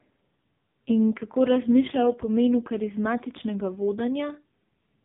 In kako razmišlja o pomenu karizmatičnega vodenja?